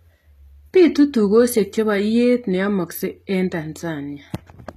pitu tugosieek chepo ieet neyamakseng en Tanzania